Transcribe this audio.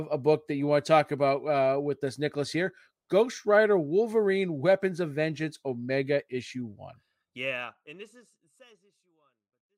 a book that you want to talk about uh, with this, Nicholas, here Ghost Rider Wolverine Weapons of Vengeance Omega issue 1. Yeah. And this is, says issue 1, but this